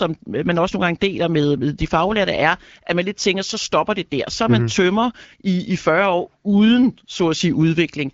som man også nogle gange deler med, med de faglærte, er, at man lidt tænker, så stopper det der. Så er man mm. tømmer i, i 40 år uden, så at sige, udvikling.